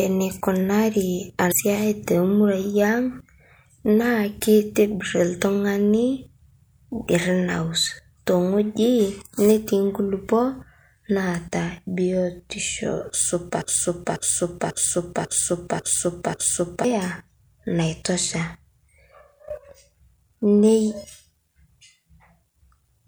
neikunarii siai te muruai ang' naa keitibir ltung'ani green house tong'oji netii nkulipo naata biotisho supat mpolea naitoshaa,